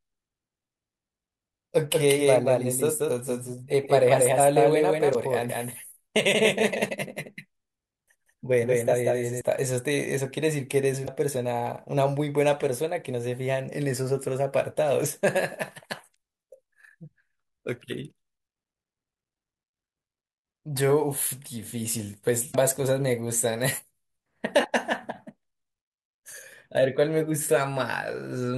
Ok, vale, listo. Entonces, eh, pareja estable, buena, pero pobre. Ah, no. Bueno, está bien, eso está, eso te- eso quiere decir que eres una persona, una muy buena persona que no se fijan en esos otros apartados. Ok. Yo, uff, difícil. Pues ambas cosas me gustan. A ver, ¿cuál me gusta más?